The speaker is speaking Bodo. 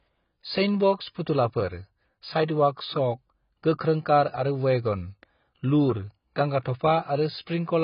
सैंडब'क्स फुथुलाफोर, साइडवाक च'क, गोख्रों कार आरो वैगन, लुर, गांगाथफा आरो स्प्रिंकलार